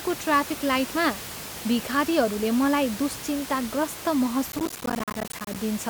Traffic लाइटमा भिखारीहरूले मलाई दुश्चिन्ताग्रस्त महसुस गराएर छाडदिन्छ।